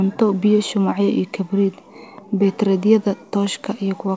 cunto, biyo, shumacyo iyo kabriid, baytariyada tooshka iyo kuwo